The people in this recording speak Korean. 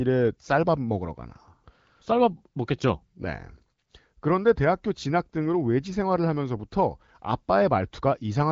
쌀밥 먹으러 가나. 쌀밥 먹겠죠. 네. 그런데 대학교 진학 등으로 외지 생활을 하면서부터 아빠의 말투가 이상하게